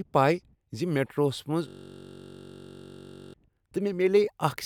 چھیٚیہ پے ز میٹروہس منٛز تہٕ مےٚ میلییہِ اکھ